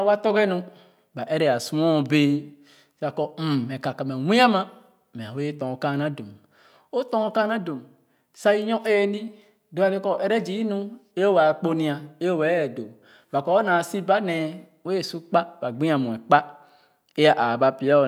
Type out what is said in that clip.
wer tɔrge nu ba ɛrɛ a sua o bɛ̃ɛ̃ sa kɔ m mɛ kaka mɛ mii ama mɛ a wɛɛ tɔn kaana dum o tɔn kaana dum sa inyɔɔ ee-ni doo ale kɔ o ɛrɛ zü nu é waa kponya e wɛɛ doo ba kɔ naa si ba nee wɛɛ su kpa ba gbiba muɛ kpa é ba